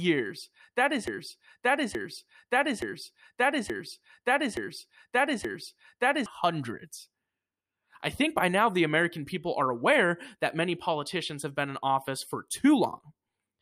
years. That is 1800s. I think by now the American people are aware that many politicians have been in office for too long.